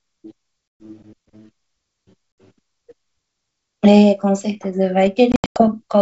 É, com certeza. Vai que eles co-